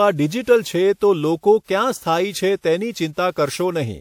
Digital છે, તો લોકો ક્યાં સ્થાયી છે તેની ચિંતા કરશો નહીં.